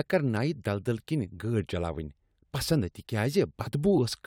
پلیکرنائی دلدل کِنۍ گٲڑۍ چلإونۍ پسند تکیازِ بد بو اوس